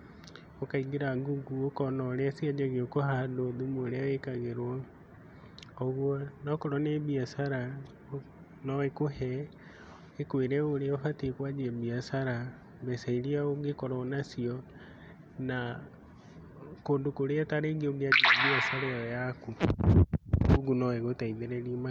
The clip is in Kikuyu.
ũkaingĩra Google ũkona ũrĩa cianjagio kũhandwo, thumu ũrĩa wĩkagĩrwo nokorwo nĩ biacara no ĩkũĩre ũrĩa ũbatie kwanjĩa biacara ,mbeca iria ũngĩkorwo nacio na kũndũ ta kũrĩa ũngĩanjia biacara iyo yaku Google no igũteithĩrĩrie